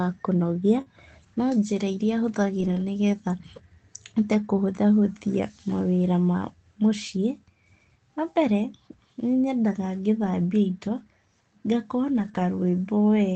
kũnogia, no njĩra ĩrĩa hũthagĩra nĩgetha hote kũhũthahũthia mawĩra ma mũciĩ, wa mbere, nĩ nyendaga ngĩthambia indo, ngakorwo na karwĩmbo we